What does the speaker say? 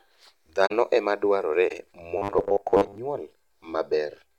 Dhano e ma dwarore mondo okony nyuol maber.